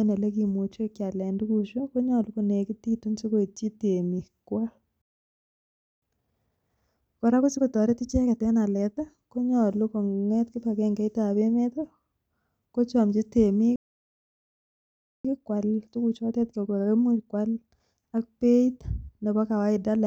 en elekimuche kialen tukuchu konyolu konekititu sikoityi temik kwal, kora kosikotoret icheket en alet konyolu kong'et kipakengeitab emet kochomchi temik kwal tukuchotet koimuch kwal ak beit nepo[cas] kawaida